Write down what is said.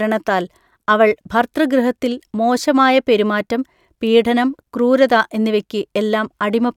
കാരണത്താൽ അവൾ ഭർതൃഗൃഹത്തിൽ മോശമായ പെരുമാറ്റം, പീഢനം, ക്രൂരത എന്നിവക്ക് എല്ലാം അടിമപ്പെടാം.